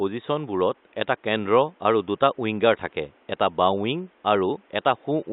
পজিচনবোৰত এটা কেন্দ্ৰ আৰু দুটা উইংগাৰ থাকে: এটা বাওঁ-উইং আৰু এটা